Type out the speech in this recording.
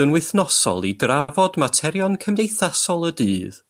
yn wythnosol i drafod materion cymdeithasol y dydd.